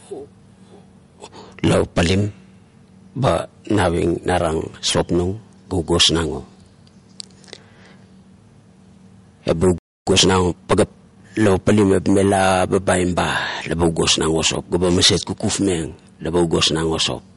la papalim ba naring narang sop nung ga ugosnang o. Eba ugosnang pagap la papalim eba mela babai ba la ba ugosnang o sop ga eba maset kukufmeng la ba ugosnang o sop.